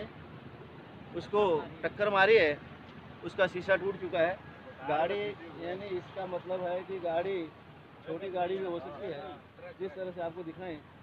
उसको टक्कर मारी है उसका शीशा टूट चुका है गाड़ी यानी इसका मतलब है कि गाड़ी छोटी गाड़ी भी हो सकती है जिस तरह से आपको दिखाएं